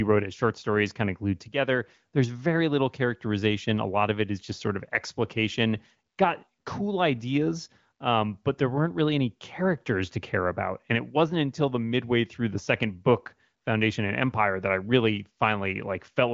wrote as short stories, kind of glued together. There's very little characterization. A lot of it is just sort of explication. Got cool ideas, um, but there weren't really any characters to care about. And it wasn't until the midway through the second book, Foundation and Empire, that I really finally like felt